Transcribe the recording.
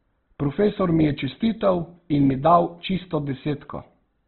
Profesor mi je čestital in mi dal čisto desetko.